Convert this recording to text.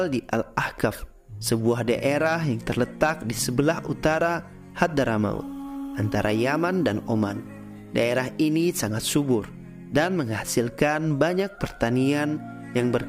di al ahqaf sebuah daerah yang terletak di sebelah utara Hadramaut antara Yaman dan Oman. Daerah ini sangat subur dan menghasilkan banyak pertanian yang